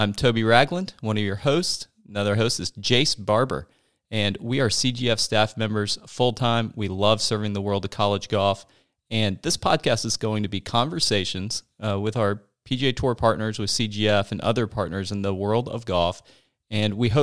I'm Toby Ragland, one of your hosts. Another host is Jace Barber, and we are CGF staff members full time. We love serving the world of college golf. And this podcast is going to be conversations uh, with our PGA Tour partners, with CGF, and other partners in the world of golf. And we hope